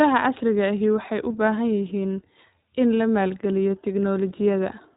Beeraha casriga ahi waxay u baahan yihiin in la maalgeliyo tignoolajiyada.